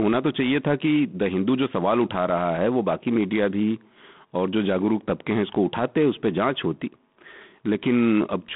होना तो चाहिए था कि द हिंदू जो सवाल उठा रहा है वो बाकी मीडिया भी और जो जागरूक तबके हैं इसको उठाते उस पर जाँच होती लेकिन अब